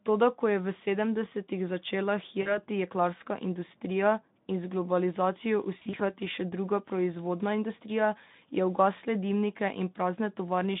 Toda ko je v sedemdesetih začela hirati jeklarska industrija in z globalizacijo usihati še druga proizvodna industrija, je ugasle dimnike in prazne tovarniške